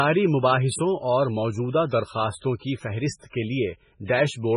جاری مباحثوں اور موجودہ درخواستوں کی فہرست کے لیے ڈیش بورڈ